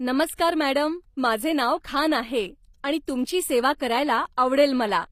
नमस्कार मॅडम, माझे नाव खान आहे आणि तुमची सेवा करायला आवडेल मला.